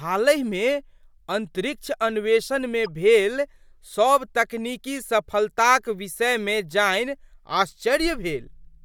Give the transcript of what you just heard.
हालहिमे अन्तरिक्ष अन्वेषणमे भेल सभ तकनीकी सफलताक विषयमे जानि आश्चर्य भेल।